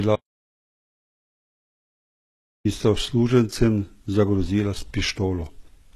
bila ki sta uslužbencem zagrozila s pištolo.